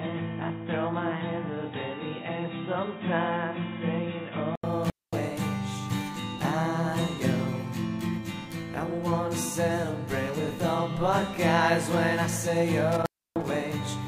Yeah, I throw my hands up in the air sometimes. celebrate with all but guys when I say age.